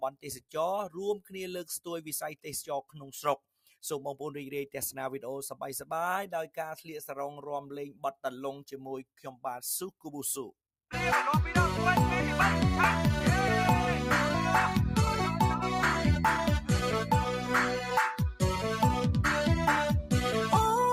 បន់ទេសចររួមគ្នាលើកស្ទួយវិស័យទេសចរក្នុងក្នុងស្រុកសូមបងប្អូនរីករាយទស្សនាវីដេអូសប្បាយៗដោយការស្លៀកសារងរំលេងបទតលងជាមួយខ្ញុំបាទស៊ូគូប៊ូស៊ូពីដល់ពីដល់ពីបាត់